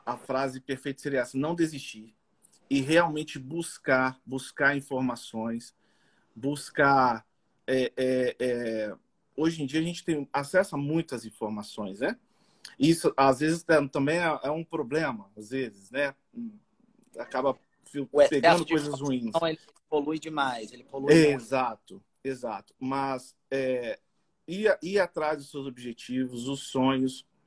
a frase perfeita seria essa: não desistir e realmente buscar, buscar informações, buscar. É, é, é... hoje em dia a gente tem acesso a muitas informações, né? Isso às vezes é, também é, é um problema, às vezes, né? acaba pegando coisas ruins. Então ele polui demais, ele polui. exato, exato. Mas é, ir, ir atrás dos seus objetivos, os sonhos.